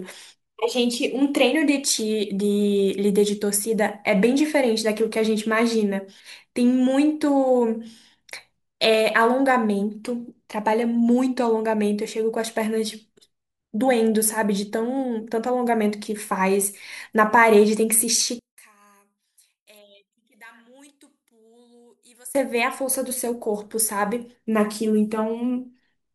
A gente, um treino de, ti, de líder de torcida é bem diferente daquilo que a gente imagina. Tem muito. É, alongamento, trabalha muito alongamento. Eu chego com as pernas doendo, sabe? De tão, tanto alongamento que faz. Na parede tem que se esticar, é, tem que dar muito pulo. E você vê a força do seu corpo, sabe? Naquilo. Então,